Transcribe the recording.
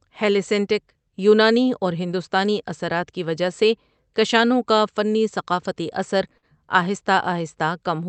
Hellenistic یونانی اور ہندوستانی اثرات کی وجہ سے کشانوں کا فنی ثقافتی اثر آہستہ آہستہ کم